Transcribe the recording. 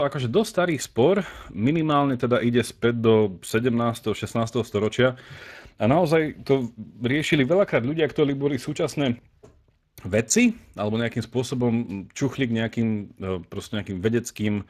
akože dosť starý spor, minimálne teda ide späť do 17. 16. storočia a naozaj to riešili veľakrát ľudia, ktorí boli súčasné vedci, alebo nejakým spôsobom čuchli k nejakým, e, proste nejakým vedeckým